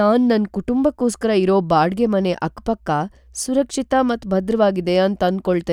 ನಾನ್ ನನ್ನ ಕುಟುಂಬಕ್ಕೋಸ್ಕರ ಇರೋ ಬಾಡ್ಗೆ ಮನೆ ಅಕ್ ಪಕ್ಕ ಸುರಕ್ಷಿತ ಮತ್ ಭದ್ರವಾಗಿದೆ ಅಂತ್ ಆಂದಕೊಳ್ತೇನೆ.